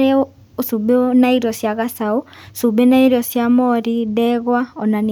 harĩ cumbĩ na irio cia gacaũ, cumbĩ na irio cia mori, ndegwa, ona